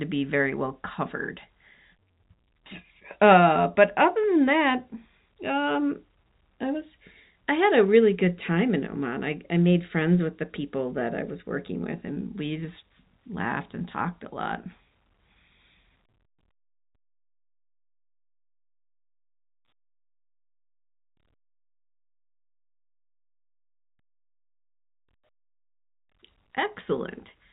to be very well covered. Uh, but other than that, um, I was I had a really good time in Oman. I, I made friends with the people that I was working with, and we just laughed and talked a lot. Excellent.